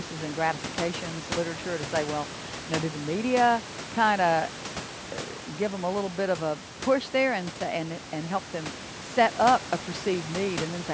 uses and gratifications literature to say, well, you know, did the media kind of give them a little bit of a push there and say, and and help them set up a perceived need and then say